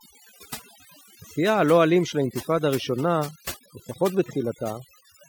אופייה הלא אלים של האינתיפאדה הראשונה, לפחות בתחילתה,